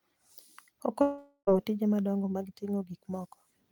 Okonyo timo tije madongo mag ting'o gik moko.